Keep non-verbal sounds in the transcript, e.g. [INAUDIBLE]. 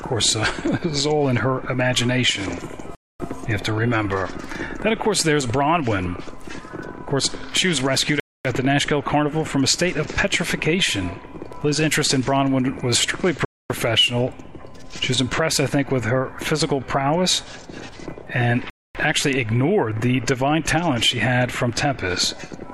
course, uh, [LAUGHS] this is all in her imagination. You have to remember. Then, of course, there's Branwen. Of course, she was rescued at the Nashkel Carnival from a state of petrification. Liz's interest in Branwen was strictly professional. She was impressed, I think, with her physical prowess and actually ignored the divine talent she had from Tempus.